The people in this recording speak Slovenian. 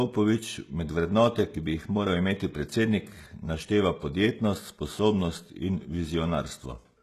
Popovič med vrednote, ki bi jih moral imeti predsednik, našteva podjetnost, sposobnost in vizionarstvo.